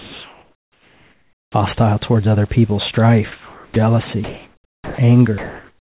hostile towards other people, strife or jealousy or anger,